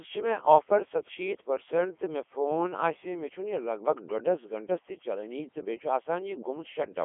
چھِ مےٚ آفر سَتہٕ شیٖتھ پٔرسنٛٹ تہِ مےٚ فون آسہِ مےٚ چھُنہٕ یہِ لگ بگ ڈۄڈس گنٹس تہِ چلنٕے تہٕ بیٖیٚہِ چھُ آسان یہِ گوٚمُت شٹ